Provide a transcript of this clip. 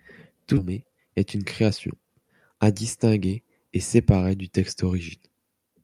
Toute performée est une création, à distinguer et séparer du texte origine.